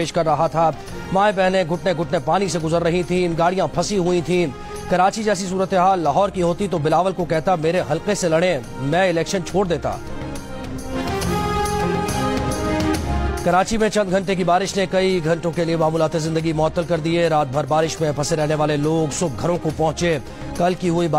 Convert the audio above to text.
पेश कर रहा था माए बहने घुटने घुटने पानी से गुजर रही थी गाड़ियां फंसी हुई थी कराची जैसी सूरत हाल लाहौर की होती तो बिलावल को कहता मेरे हल्के से लड़े मैं इलेक्शन छोड़ देता कराची में चंद घंटे की बारिश ने कई घंटों के लिए मामूलत जिंदगी मुअतल कर दी है रात भर बारिश में फंसे रहने वाले लोग सुबह घरों को पहुंचे कल की हुई